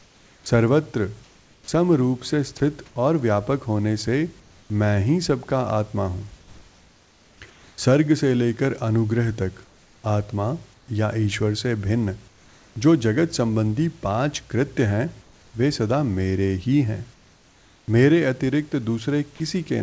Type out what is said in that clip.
सर्वत्र समरूप से स्थित और व्यापक होने से मैं ही सबका आत्मा हूँ सर्ग से लेकर अनुग्रह तक आत्मा या ईश्वर से भिन्न जो जगत संबंधी पांच कृत्य हैं वे सदा मेरे ही हैं मेरे अतिरिक्त दूसरे किसी के